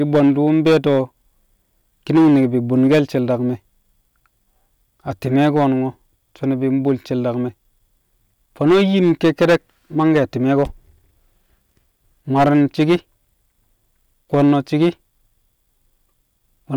bwe̱ndu̱ be̱e̱to̱ ki̱ni̱ng ni̱bi̱ bu̱nke̱l le̱ she̱l- dangme̱ a ti̱me̱ ko̱nu̱ngo̱, so̱ ni̱bi̱ mbu̱n she̱l- dangmee̱, fo̱no̱ yim ke̱kke̱de̱k mangke̱ a ti̱me̱ ko̱. Mwari̱n ci̱ki̱, ko̱nno̱ ci̱ki̱,